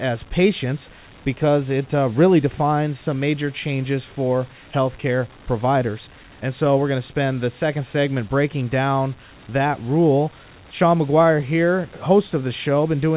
as patients because it uh, really defines some major changes for healthcare providers. And so we're going to spend the second segment breaking down that rule. Sean McGuire here, host of the show, been doing